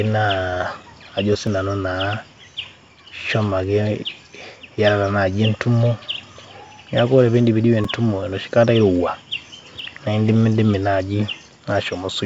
naa ishomo ake iyatata nai entumo ,neaku ore peindipidipi entumo enoshi kata irowua na indimidimi nai ashomoita